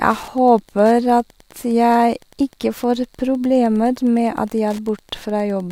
Jeg håper at jeg ikke får problemer med at jeg er bort fra jobben